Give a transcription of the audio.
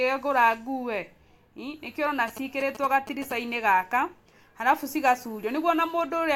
ingĩgũra ngũe. Nĩkĩo ũrona ciĩkĩrĩtwo gatirica-inĩ gaka, arabu cigacurio. Nĩguo ona mũndũ ũrĩa